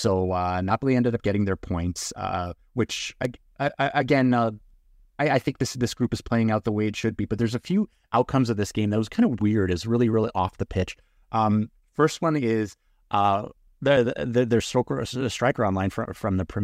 So uh, Napoli ended up getting their points, uh, which I, I, again uh, I, I, think this this group is playing out the way it should be. But there's a few outcomes of this game that was kind of weird. Is really really off the pitch. Um, first one is uh, the, the, their striker, striker online from, from the Premier